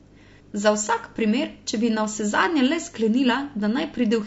Za vsak primer, če bi navsezadnje le sklenila, da naj pride v